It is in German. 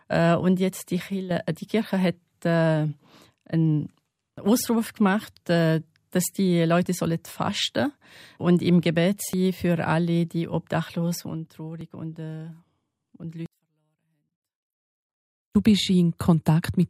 Und jetzt die Kirche, die Kirche hat einen Ausruf gemacht, dass die Leute sollen fasten und im Gebet sein für alle, die obdachlos und traurig und und Leute verloren haben. Du bist in Kontakt mit